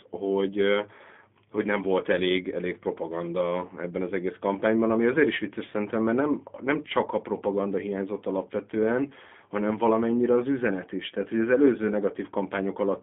hogy hogy nem volt elég, elég propaganda ebben az egész kampányban, ami azért is vicces szerintem, mert nem, nem csak a propaganda hiányzott alapvetően, hanem valamennyire az üzenet is. Tehát, hogy az előző negatív kampányok alatt